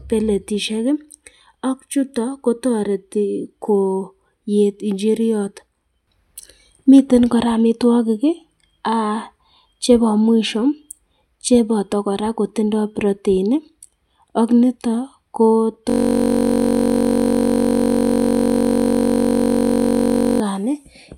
beletisiek ak chuton kotoreti koet injiriot miten kora amitwiokik aa chebo mwisio cheboto kora kotindoi proteini ak niton kotoret injirenichukani